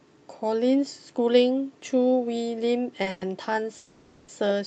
Colin Schooling Choo Hwee Lim and Tan Ser